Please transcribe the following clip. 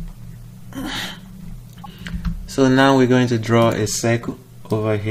So now we're going to draw a circle over